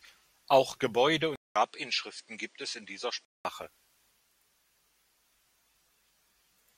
Auch Gebäude- und Grabinschriften gibt es in dieser Sprache.